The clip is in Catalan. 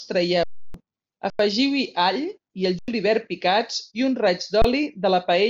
traieu-lo, afegiu-hi l'all i el julivert picats i un raig d'oli de la paella